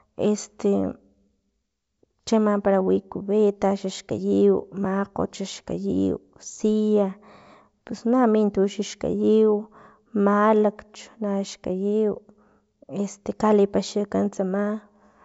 este cheama para wi cubeta xaxkayiw makgot xaxkayiw silla pus namin tu xaxkayiw malakch naxkayiw este kalipaxikan tsama